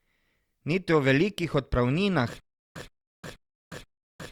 Niti o velikih odpravninah